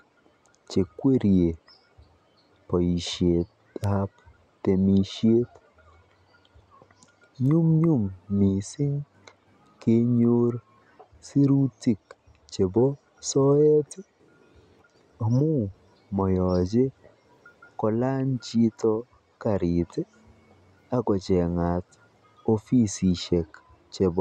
chekwerie boisietab temisiet. Nyumnyum mising mising kenyor sirutik chebo soet amu mayache kolany chito karit akocheng'at ofisisiek chebo